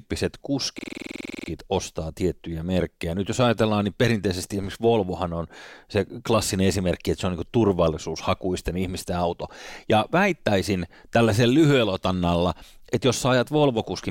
tyyppiset kuskit ostaa tiettyjä merkkejä. Nyt jos ajatellaan, niin perinteisesti esimerkiksi Volvohan on se klassinen esimerkki, että se on niin turvallisuushakuisten ihmisten auto. Ja väittäisin tällaisen lyhyellä otannalla, että jos sä ajat Volvokuskin